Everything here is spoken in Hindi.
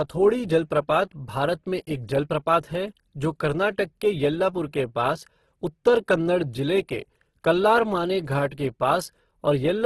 सथोड़ी जलप्रपात भारत में एक जलप्रपात है जो कर्नाटक के येल्लापुर के पास, उत्तर कन्नड़ जिले के कल्लारमाने घाट के पास और